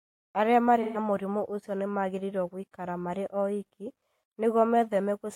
Arĩa marĩ mũrimũ ũcio nĩ magĩrĩirũo gũikara marĩ oiki nĩguo metheme